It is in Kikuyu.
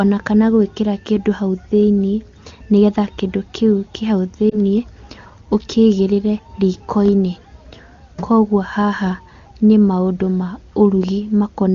ona kana gũĩkĩra kĩndũ hau thĩini, nĩgetha kĩndũ kĩu kĩhau thĩini ũkĩigĩrĩre riko-inĩ. Koguo haha nĩ maũndũ ma ũrugi